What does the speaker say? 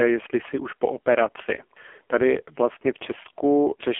je, jestli si už po operaci. Tady vlastně v Česku řeší